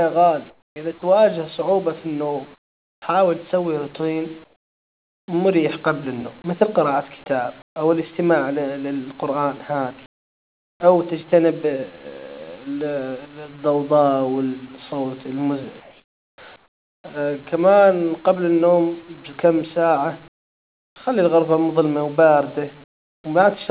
يا غالي اذا تواجه صعوبة انه حاول تسوي روتين مريح قبل النوم مثل قراءة كتاب او الاستماع للقرآن هادي او تجتنب الضوضاء والصوت المزعج كمان قبل النوم بكم ساعة خلي الغرفة مظلمة وباردة وما